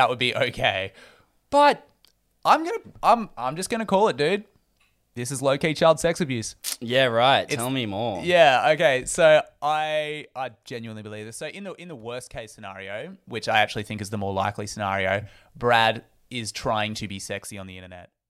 that would be okay. But I'm gonna I'm I'm just gonna call it, dude. This is low key child sex abuse. Yeah, right. It's, Tell me more. Yeah, okay. So I I genuinely believe this. So in the in the worst case scenario, which I actually think is the more likely scenario, Brad is trying to be sexy on the internet.